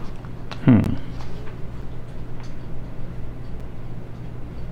hmm